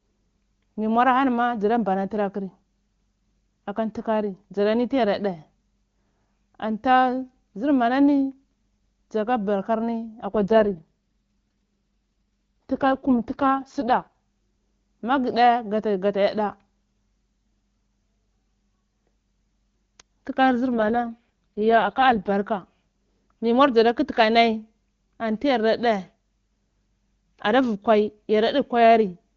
miyi mwar ahn ima dzada mbana tra akri akar tka ari dza da ni tiya da dae anta zr manani zaka barkarni ata ddzari tka kum tka sdae magdae ata eya da tkar zr mana ya aka albarka miyi mwar zada kti ka nai anti yar da dae adavikwai yada dkwai ari.